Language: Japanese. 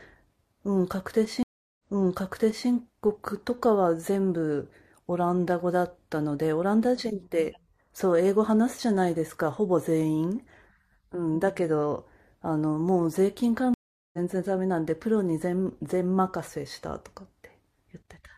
うん、確定申告とかは全部オランダ語だったので、オランダ人って、そう、英語話すじゃないですか、ほぼ全員。うん、だけど、あの、もう税金関全然ダメなんで、プロに全、全任せしたとかって言ってた。